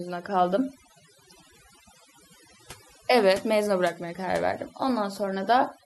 mezuna kaldım. Evet, mezuna bırakmaya karar verdim. Ondan sonra da